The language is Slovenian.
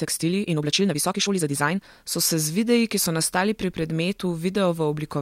tekstilij in oblačil na Visoki šoli za dizajn so se z videi, ki so nastali pri predmetu Video v